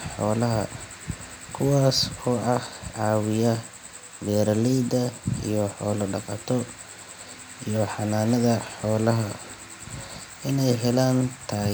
xolaha kuwas o ah cawiya beraleyda iyo xola daqatado iyo xananado inay helan